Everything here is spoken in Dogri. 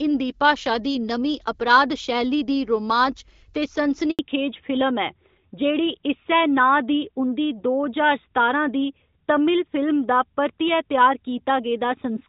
हिंदी भाशा दी नमीं अपराध शैली दी रोमांच ते सनसनीखेज फिल्म ऐ, जेह्‌‌ड़ी इस्सै नांऽ दी उं'दी दो ज्हार सतारां दी तमिल फिल्म दा परतियै त्यार कीता गेदा